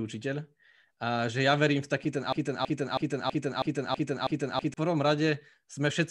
učiteľ a že ja verím v taký ten prvom rade sme všetci